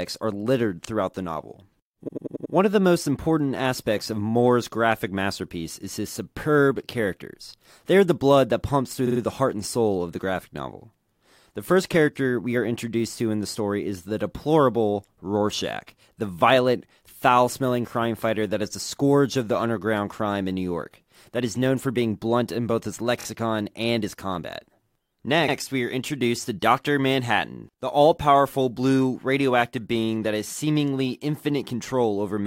are littered throughout the novel. One of the most important aspects of Moore's graphic masterpiece is his superb characters. They are the blood that pumps through the heart and soul of the graphic novel. The first character we are introduced to in the story is the deplorable Rorschach, the violent, foul smelling crime fighter that is the scourge of the underground crime in New York, that is known for being blunt in both his lexicon and his combat. Next, we are introduced to Dr. Manhattan, the all powerful blue radioactive being that has seemingly infinite control over